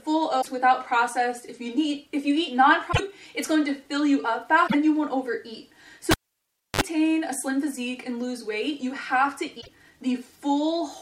full without processed, if you need if you eat non-processed food, it's going to fill you up faster then you won't overeat. So maintain a slim physique and lose weight, you have to the full